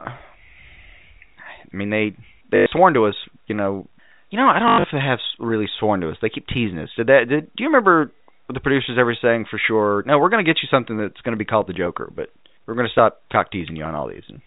I mean, they they've sworn to us, you know. You know, I don't know if they have really sworn to us. They keep teasing us. Did that? Did do you remember the producers ever saying for sure? No, we're going to get you something that's going to be called the Joker, but we're going to stop cock teasing you on all these and,